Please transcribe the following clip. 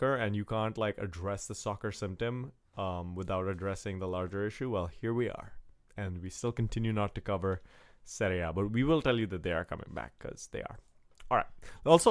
and you can't like address the soccer symptom um without addressing the larger issue well here we are and we still continue not to cover Serie A but we will tell you that they are coming back cuz they are all right also